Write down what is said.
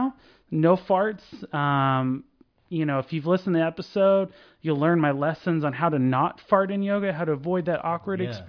No farts. Um, you know, if you've listened to the episode, you'll learn my lessons on how to not fart in yoga, how to avoid that awkward yeah,